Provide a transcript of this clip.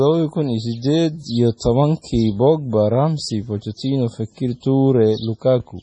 lawo kun iyo sidded iyo tobaanki Pogba, Ramsey, Pochettino, Fekir, Toure, Lukaku